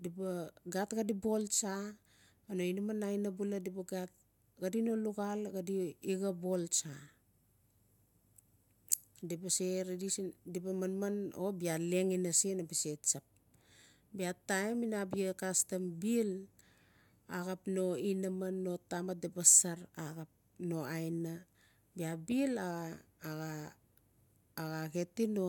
di ba xat axaa di bol tsa malen no inaman aina bula di ba xat xaa di no luxal xaa di ixaa boltsa di ba se redi sin id ba manman o bia leng ina se na baa tsap otaim ina castam bill axp no inaman famat di ba sar axap no aina bia bill xaa no